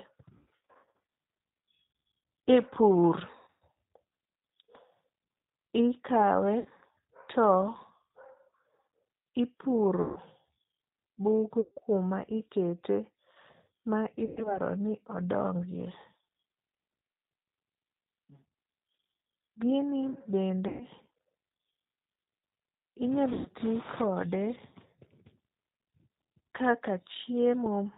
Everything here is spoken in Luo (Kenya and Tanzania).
e pur. Ikawe to ipuro bugo kuma ikete ma idwaro ni odongie. Gini bende inyalo ti kode kaka chiemo